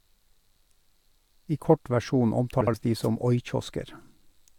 I kort versjon omtales de som oi-kiosker.